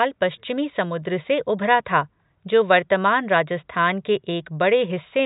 पश्चिमी समुद्र से उभरा था, जो वर्तमान राजस्थान के एक बड़े हिस्से